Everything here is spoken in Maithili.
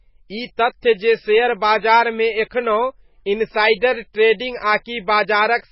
ई तथ्य जे शेयर बाजारमे एखनहुँ इनसाइडर ट्रेडिंग आ कि बाजारक